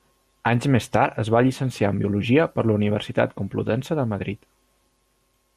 Anys més tard es va llicenciar en Biologia per la Universitat Complutense de Madrid.